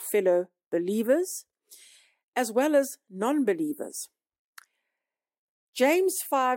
fellow believers as well as non believers. James